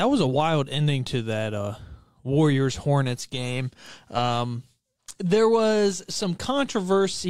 that was a wild ending to that uh, Warriors Hornets game. Um, there was some controversy